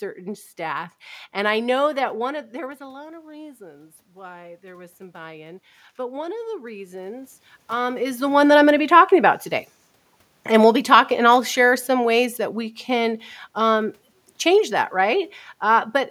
certain staff and i know that one of there was a lot of reasons why there was some buy-in but one of the reasons um, is the one that i'm going to be talking about today and we'll be talking and i'll share some ways that we can um, change that right uh, but